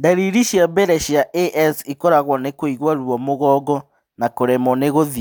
Ndariri cia mbere cia AS ĩkoragũo kũigua ruo mũgongo na kũremwo nĩ gũthiĩ.